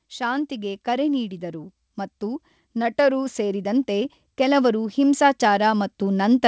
ಶಾಂತಿಗೆ ಕರೆ ನೀಡಿದರು ಮತ್ತು ನಟರು ಸೇರಿದಂತೆ ಕೆಲವರು ಹಿಂಸಾಚಾರ ಮತ್ತು ನಂತರದ